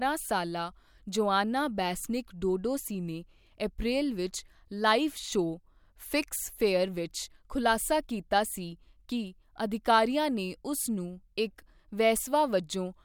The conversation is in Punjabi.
ਸਾਲਾ ਜੋਆਨਾ ਬੇਸਨਿਕ ਡੁਡੂਸ਼ੀ ਨੇ ਅਪ੍ਰੈਲ ਵਿੱਚ ਲਾਈਵ ਸ਼ੋਅ 'ਫਿਕਸ ਫੇਅਰ' ਵਿੱਚ ਖੁਲਾਸਾ ਕੀਤਾ ਸੀ ਕਿ ਅਧਿਕਾਰੀਆਂ ਨੇ ਉਸ ਨੂੰ ਇੱਕ ਵੇਸਵਾ ਵਜੋਂ